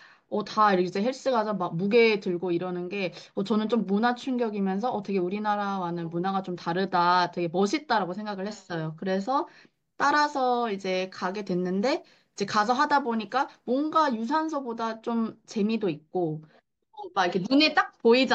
어 다 이제 헬스 가서 막 무게 들고 이러는 게 어, 저는 좀 문화 충격이면서 어, 되게 우리나라와는 문화가 좀 다르다, 되게 멋있다라고 생각을 했어요. 그래서 따라서 이제 가게 됐는데 이제 가서 하다 보니까 뭔가 유산소보다 좀 재미도 있고 어, 막 이렇게 눈에 딱 보이잖아요,